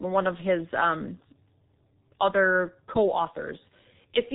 one of his um, other co authors. It's